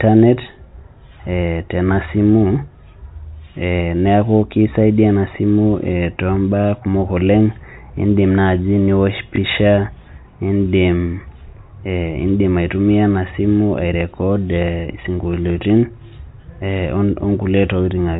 internet ee tena simu, neeku kisaidia ena simu ee, too mba kumok oleng' idim naaji. niosh pisha, idim ee idim aitumia ena simu eee ai record isinkolitin.ee onkulie tokitin